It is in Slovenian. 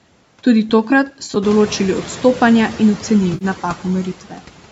Tudi tokrat so določili odstopanja in ocenili napako meritve.